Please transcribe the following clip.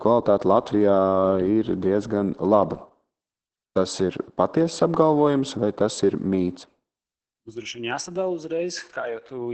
kvalitāte Latvijā ir diezgan laba. Tas ir patiesas apgalvojums vai tas ir mīts? Uzdroši vien jāsadala uzreiz, kā jau tu